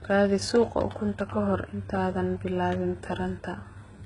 Raadi suuqa ukunta ka hor inta aanad bilaabin taranta.